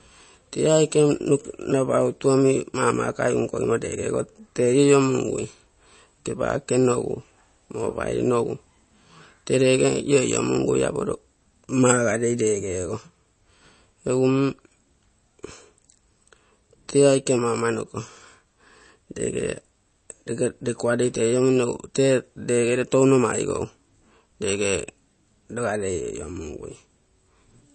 ee aike nabautu omi mamakaigu nkogimo tege ogo tege io-iomungui. Aike paake nogu mobali nogu tee tege io-iomungui magarei rege-ogo egu mm tee aike ama-amanoko tege rekuarei tee in-iomunne egu tee tegere touno maigou egu tege logarei in-iomungui.